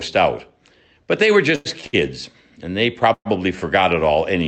out, but they were just kids, and they probably forgot it all